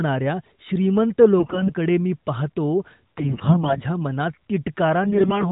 कमावणाऱ्या श्रीमंत लोकांकडे मी पाहतो तेव्हा माझ्या मनात तिटकारा निर्माण